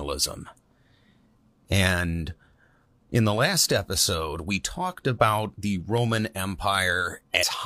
nationalism. And in the last episode, we talked about the Roman Empire at